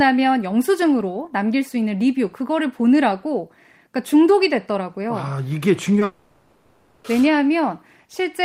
나면 영수증으로 남길 수 있는 리뷰 그거를 보느라고 그러니까 중독이 됐더라고요. 아 이게 중요하군요. 왜냐하면